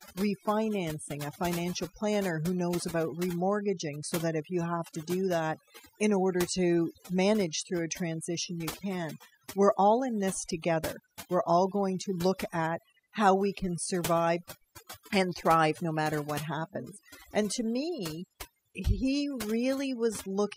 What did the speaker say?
refinancing, a financial planner who knows about remortgaging, so that if you have to do that in order to manage through a transition, you can. We're all in this together. We're all going to look at how we can survive and thrive no matter what happens. And to me, he really was looking